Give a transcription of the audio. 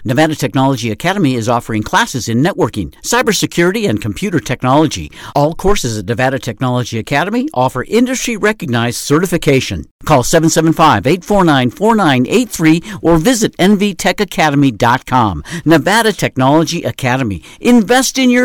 Nevada Technology Academy is offering classes in networking, cybersecurity, and computer technology. All courses at Nevada Technology Academy offer industry recognized certification. Call 775 849 4983 or visit nvtechacademy.com. Nevada Technology Academy. Invest in your